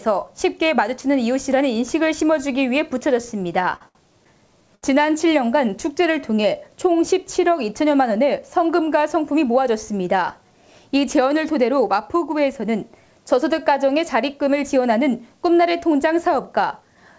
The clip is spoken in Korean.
곳에서 쉽게 마주치는 이웃이라는 인식을 심어주기 위해 붙여졌습니다. 지난 7년간 축제를 통해 총 17억 2천여만 원의 성금과 성품이 모아졌습니다. 이 재원을 토대로 마포구에서는 저소득 가정의 자립금을 지원하는 꿈나래 통장 사업과